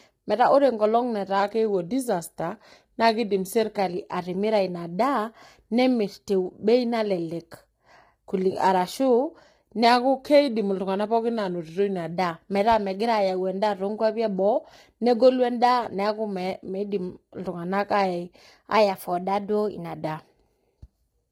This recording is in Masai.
metaa ore enkolong netaa keewuo disasater naa kidim sirakali atimira ina daa nemirr te bei nalelek arashu neaku keidim iltung'anak pookin anotito ina daa metaa megira ayau endaa tonkuapi eboo negolu endaa neku mee meidim iltung'anak ae ae afoda duo ina daa.